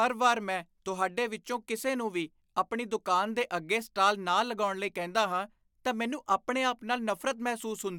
ਹਰ ਵਾਰ ਮੈਂ ਤੁਹਾਡੇ ਵਿੱਚੋਂ ਕਿਸੇ ਨੂੰ ਵੀ ਆਪਣੀ ਦੁਕਾਨ ਦੇ ਅੱਗੇ ਸਟਾਲ ਨਾ ਲਗਾਉਣ ਲਈ ਕਹਿੰਦਾ ਹਾਂ, ਤਾਂ ਮੈਨੂੰ ਆਪਣੇ ਆਪ ਨਾਲ ਨਫ਼ਰਤ ਮਹਿਸੂਸ